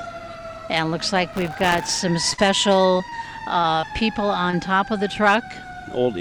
and looks like we've got some special uh, people on top of the truck. Old